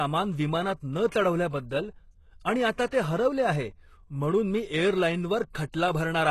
सामान विमानात न चढवल्याबद्दल आणि आता ते हरवले आहे म्हणून मी एअरलाइनवर खटला भरणार